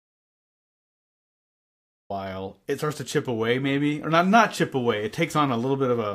while, it starts to chip away maybe. Or not not chip away. It takes on a little bit of a